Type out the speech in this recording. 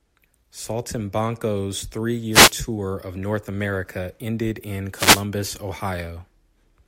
"Saltimbanco"'s three-year tour of North America ended in Columbus, Ohio.